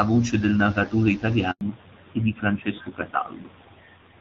voce del narratore italiano è di Francesco Cataldo.